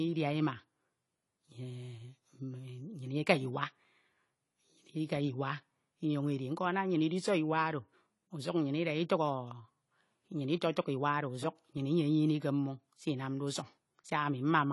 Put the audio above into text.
idia ima, nnyin ika iwa, ika iwa inyoñ edi, nko ana nnyin idisoi iwa oro, usuk nnyin ida ituko, nnyin itetuk iwa oro, usuk nnyin iyenyini ke mmon se inam usuñ, siak ami mmama